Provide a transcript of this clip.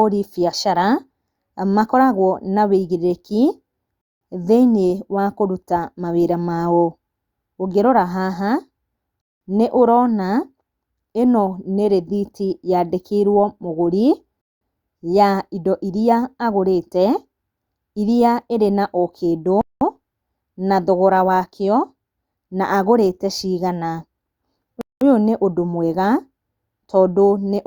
biacara makoragũo na wĩigĩrĩrĩki thĩiniĩ wa kũruta mawĩra mao. Ũngĩrora haha, nĩ ũrona ĩno nĩ rithiti yandĩkĩirwo mũgũri ya indo iria agũrĩte, iria ĩrĩ onakĩndũ na thogora wakĩo na agũrĩte cigana. Ũyũ nĩ ũndũ mwega, tondũ nĩ